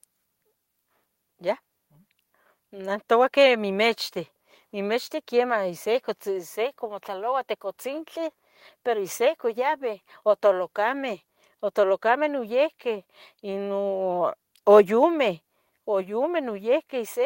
Neh ntoua que mimechti, mimechti quiemah se ehco, se ehco matlaoua ihtic gutzintli, pero isihca yabe, otolocameh, o tolocameh noyihqui, ino uyomeh, uyomeh noihqui ihsiuca